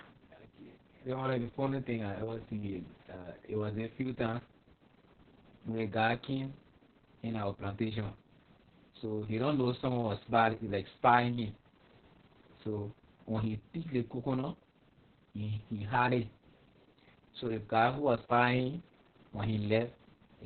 One of the funny thing I ever see is it was this few time ley guy came in our plantation he don't someone was spying like spying him so when he pick the coconut he hide it so the guy who was spying him when he left the